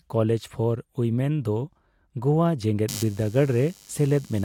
college for women ᱫᱚ ᱜᱳᱣᱟ ᱡᱮᱸᱜᱮᱫᱵᱤᱨᱫᱟᱹᱜᱟᱲ ᱨᱮ ᱥᱮᱞᱮᱫ